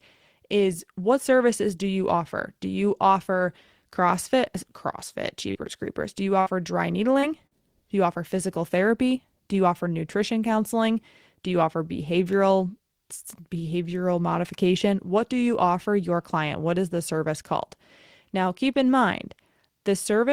is what services do you offer? Do you offer CrossFit, CrossFit, cheapers creepers? Do you offer dry needling? Do you offer physical therapy? Do you offer nutrition counseling? Do you offer behavioral behavioral modification? What do you offer your client? What is the service called? Now, keep in mind, the service